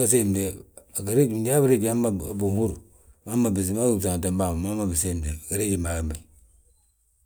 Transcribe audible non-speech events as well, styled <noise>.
siimde, njali ma binriiji hamma binhúrre, <hesitation> wi ma wi gí fnsaantem bàa ma, hamma binsiimde, giriijim bàa wembe.